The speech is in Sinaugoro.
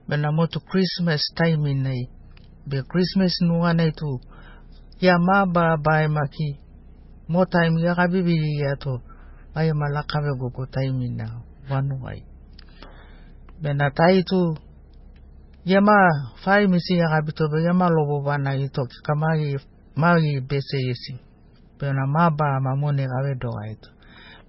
bena motu krismas taiminai be krismas nuganai tu gia mabarabara maki mo taimi egabivigiriato gai gema laka vegogo taimina vanugai bena tari tu gema faraimisi egabito be gema lovo vanagito kika ma geri ma geri bese gesi bena mabarama monai gavedogarito